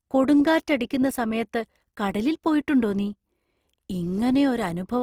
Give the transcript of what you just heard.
കൊടുങ്കാറ്റക്കടിക്കുന്ന സമയത്ത് കടലിൽ പോയിട്ടുണ്ടോ നീ? ഇങ്ങനെ ഒരു അനുഭവം